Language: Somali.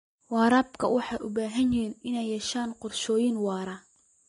Waraabka wuxuu u baahan yahay inuu yeesho qorshooyin waara.